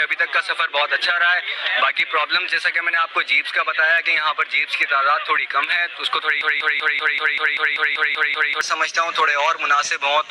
अभी तक का सफ़र बहुत अच्छा रहा है बाकी प्रॉब्लम जैसा कि मैंने आपको जीप्स का बताया कि यहाँ पर जीप्स की तादाद थोड़ी कम है तो उसको थोड़ी समझता हूँ थोड़े और मुनासिब हों